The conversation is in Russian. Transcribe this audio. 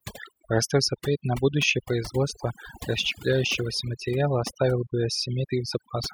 Простой запрет на будущее производство расщепляющегося материала оставил бы асимметрии в запасах.